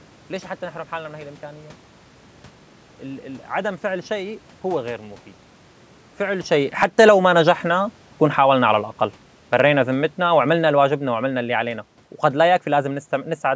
ليش حتى نحرم حالنا من هي الامكانيه عدم فعل شيء هو غير مفيد فعل شيء حتى لو ما نجحنا كون حاولنا على الاقل برينا ذمتنا وعملنا الواجبنا وعملنا اللي علينا وقد لا يكفي لازم نسعى